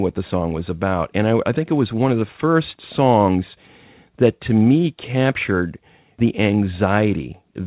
what the song was about. And I, I think it was one of the first songs that to me captured the anxiety